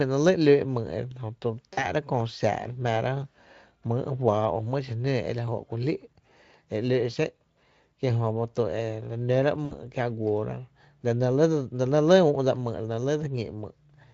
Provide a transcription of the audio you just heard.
‘lóó’ ‘myy’ jötu my táá’rá’ köö xaa my jmⱥⱥrá’ jmýý’ faa o jmý’ xinóó la joo’ kú jlí’ e ‘lóó’ xé’n kie’ jö e re nóráá’ kiä’ guoora la nɇ re lɇ la nɇ re lɇ dse jñi ‘myy’,